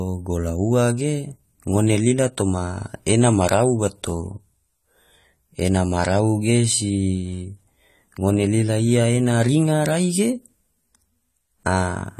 gola ua ge ngone lila toma ena ma rau bato, ena ma rau ge si ngone lila iya ena ringa rai ge, a